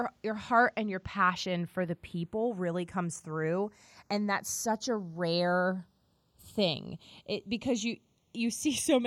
your heart and your passion for the people really comes through and that's such a rare thing it, because you you see so